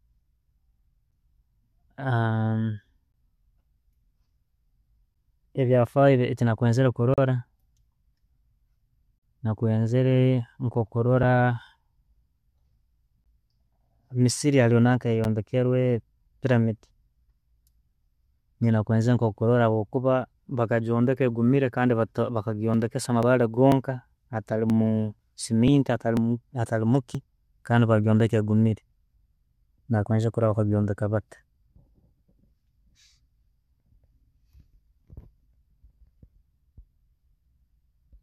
Ebyafaayo ekyandikwenzire kurora, nakwenzere nkokurora misiri nanka ambiri yayombekerwe, pyramid. Nakwendeze ko nkagirora habwokuba bakayombeka egumire kandi bakagyombekesa amabare gonka hatalimu cement hatali limu ki kandi bagyombeka egumire, nakwenzere kurora bakagyombeka bata.